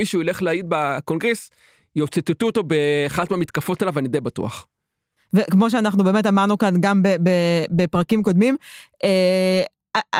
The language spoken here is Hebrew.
מישהו ילך להעיד בקונגרס, יוצטטו אותו באחת מהמתקפות עליו, אני די בטוח. וכמו שאנחנו באמת אמרנו כאן גם בפרקים קודמים, אה,